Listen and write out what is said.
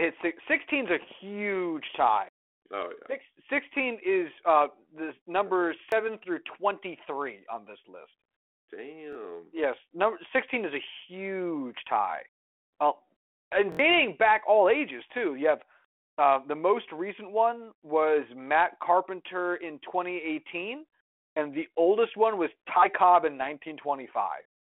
hit six. 16's a huge tie. Oh yeah. Six, 16 is uh this number 7 through 23 on this list. Damn. Yes, number 16 is a huge tie. Well, and dating back all ages too. You have uh, the most recent one was Matt Carpenter in 2018 and the oldest one was Ty Cobb in 1925.